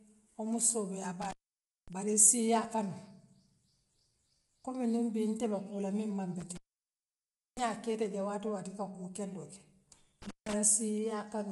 wo muŋ soobiyaa bare issi yaa kanu kommu niŋ mbee nte la kuula miŋ man ka ite jee waatoo waati ika kuu kendo ke n'sii yaa kanu